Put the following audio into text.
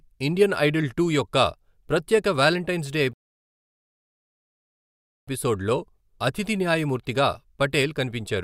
Indian Idol two యొక్క ప్రత్యేక Valentine's Day ఎపిసోడ్లో అతిథి న్యాయమూర్తిగా పటేల్ కనిపించారు.